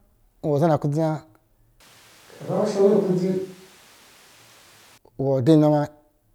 ɔwɔ za nadodzi na, nyra wɔ sho yi adodzi wɔ dɔ inɔ na,